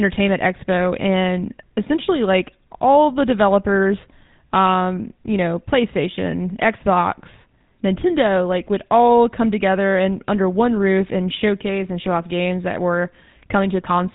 Entertainment Expo, and essentially like all the developers, um, you know, PlayStation, Xbox, Nintendo, like would all come together and under one roof and showcase and show off games that were coming to consoles